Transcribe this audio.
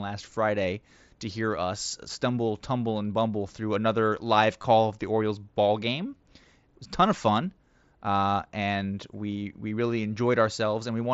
last Friday to hear us stumble, tumble, and bumble through another live call of the Orioles ball game. It was a ton of fun. Uh, and we we really enjoyed ourselves, and we want